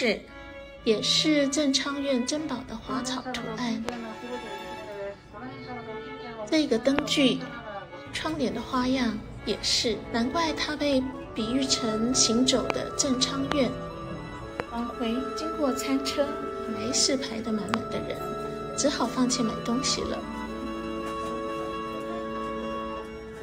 饰，也是正昌院珍宝的花草图案。这个灯具、窗帘的花样。也是，难怪他被比喻成行走的正昌院。往回经过餐车，还是排得满满的人，只好放弃买东西了。